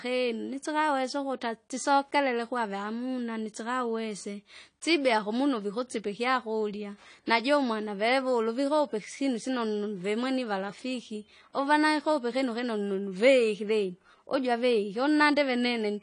kinu nisikawesa ukuta tsokerere kwave amuna nitsikawese, sibea kumunu vikusipa ikyakurya. Najumwana verevule uvikupe ikisinu sino nu- vimwene ivarafiki, uva naikupe ikinu kinunu nunuvii kilima, uju avike une nandive nene